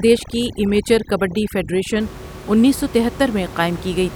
دیش کی amateur kabaddi federation اُنیس سو تہتر میں قائم کی گئی